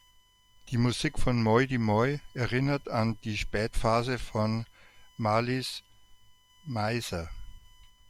Die Musik von Moi dix Mois erinnert an die Spätphase von Malice Mizer.